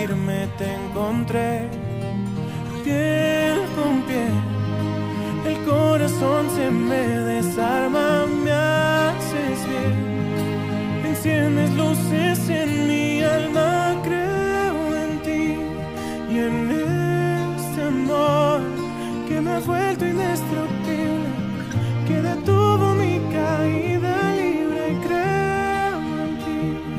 rendirme te encontré, pie, con pie el corazón se me desarma Tienes luces en mi alma, creo en ti y en ese amor que me ha vuelto indestructible. Que detuvo mi caída libre, creo en